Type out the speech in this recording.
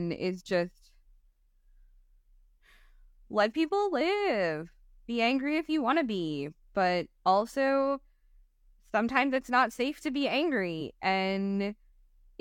is just let people live. Be angry if you want to be, but also sometimes it's not safe to be angry and